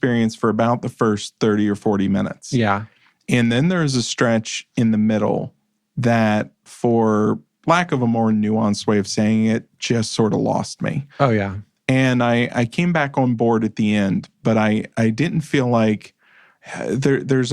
experience for about the first 30 or 40 minutes yeah and then there's a stretch in the middle that for lack of a more nuanced way of saying it, just sort of lost me. Oh yeah. And I I came back on board at the end, but I I didn't feel like uh, there there's